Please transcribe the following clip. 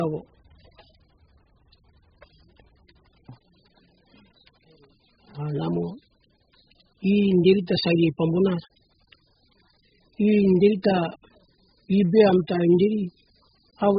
awo a namo e inderita sairi pambuhona e inderita e be amta inderi awo